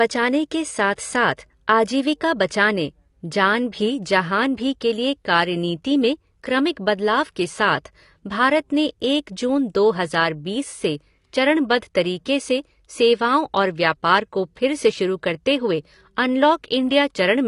बचाने के साथ साथ आजीविका बचाने, जान भी जहान भी के लिए कार्यनीति में क्रमिक बदलाव के साथ भारत ने एक जून दो हज़ार बीस से चरणबद्ध तरीके से सेवाओं और व्यापार को फिर से शुरू करते हुए अनलॉक इंडिया चरण